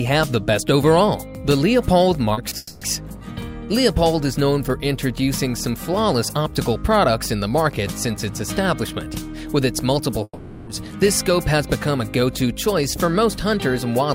have the best overall, the Leupold Mark VI. Leupold is known for introducing some flawless optical products in the market since its establishment. With its multiple this scope has become a go-to choice for most hunters and